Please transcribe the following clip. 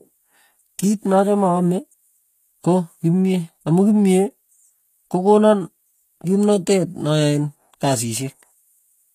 Kit nachame aame ko kimyee, amu kimyee ko konan kimnatet na yaye kasishek.